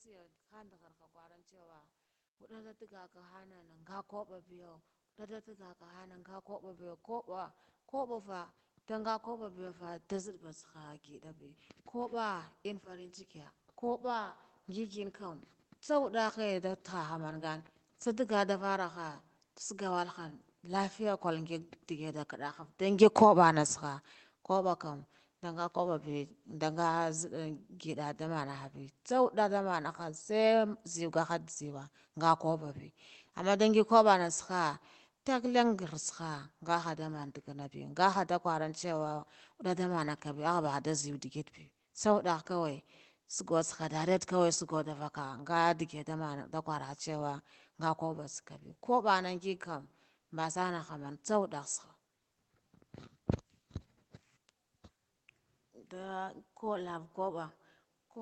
fatseya kam kha ndakhor ka kuran ciwa wldo taggakan hona nga kubba biyu wu dalda tagga kon hanu nga kubba biyu nkubba kubbaya tangu kubba biyafa nda nzidda ba ngihabe kubba, in farincikiya kubba ngige kam tsa waddoye nda thaha mangan tsadagahan varahe saggawal hon lafiya kalfin ndigidu kuddaha nda ngig kubbana tsaka, kubba kam nda nga kubba be nga nziddon ngida nda manahan be tsawuda manaha sai zega hadzegu nga kubba be, amman nda ngig kubbanan tsahe takilan ghar tsaka ngaba daman dagganabiya ngaha nda kuran ciwa wuddu mananka be ah da ba nzidda be tsa wuddah kawai, sagga tsaka doreted kawai sugganda kaha ngadite damana da karaha ciwa nga, kubba tsaka be kubbana ngigkam mbasanahaman tsa wuddah nda ka lava kabba